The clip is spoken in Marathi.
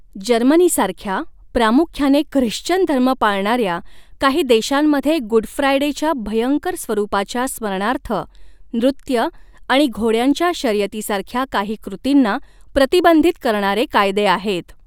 जर्मनीसारख्या प्रामुख्याने ख्रिश्चन धर्म पाळणाऱ्या काही देशांमध्ये गुड फ्रायडेच्या भयंकर स्वरूपाच्या स्मरणार्थ नृत्य आणि घोड्यांच्या शर्यतीसारख्या काही कृतींना प्रतिबंधित करणारे कायदे आहेत.